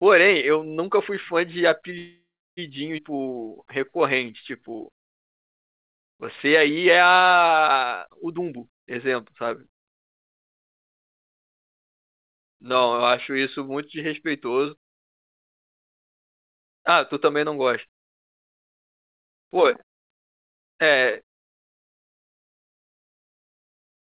Porém, eu nunca fui fã de apelidinho, tipo, recorrente, tipo. Você aí é a... o Dumbo, exemplo, sabe? Não, eu acho isso muito desrespeitoso. Ah, tu também não gosta. Pô, é.